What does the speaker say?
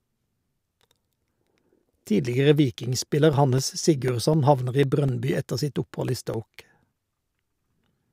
Tidligere Viking-spiller Hannes Sigurdsson havner i Brøndby etter sitt opphold i Stoke.